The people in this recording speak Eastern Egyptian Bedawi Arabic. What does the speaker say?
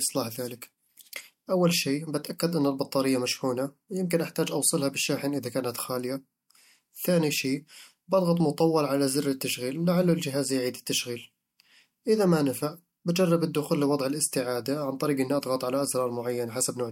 بإصلاح ذلك. أول شي، بتأكد أن البطارية مشحونة، ويمكن أحتاج أوصلها بالشاحن إذا كانت خالية ثاني شي، بضغط مطوّل على زر التشغيل لعله الجهاز يعيد التشغيل إذا ما نفع، بجرب الدخول لوضع الاستعادة عن طريق اني اضغط على أزرار معينة حسب نوع